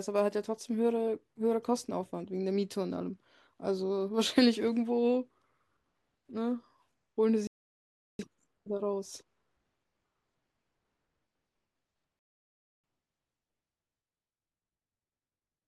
aber er hat ja trotzdem höhere, höhere Kostenaufwand wegen der Miete und allem. Also wahrscheinlich irgendwo, ne, holen die sich da raus.